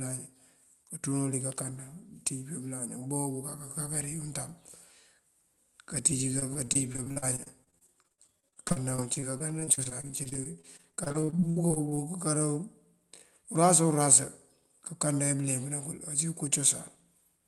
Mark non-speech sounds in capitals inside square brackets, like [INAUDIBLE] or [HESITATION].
bëlaña. Bunkanţúnul dí kankanda bunţíj pëyá bëlaña. Umboŋ bunkanka kakari dí untab [HESITATION] kanţíj pá bëlaña. Kankanda uncí kankandi cosan, [HESITATION] kar urasa o rasa kankanda bëleempëna kul ací koo cosan.